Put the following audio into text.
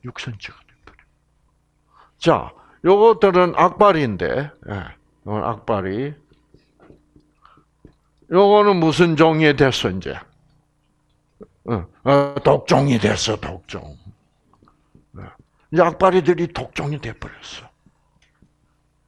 돼버려. 자, 요것들은 악발인데, 예, 요건 악발이. 요거는 무슨 종이 에 됐어, 이제? 아, 독종이 됐어, 독종. 약발이들이 네. 독종이 돼버렸어.